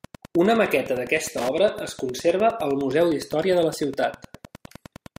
Una maqueta d'aquesta obra es conserva al Museu d'Història de la Ciutat.